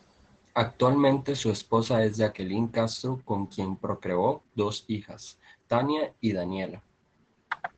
Actualmente su esposa es Jacqueline Castro, con quien procreó dos hijas: Tanya y Daniela.